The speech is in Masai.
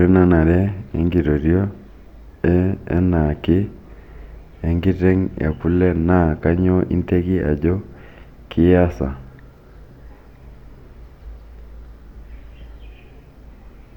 nanare enkitotio enaake enkiteng e kule naa kanyioo inteki ajo kiasa